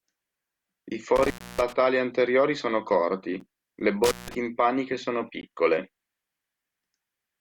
I fori palatali anteriori sono corti, le bolle timpaniche sono piccole.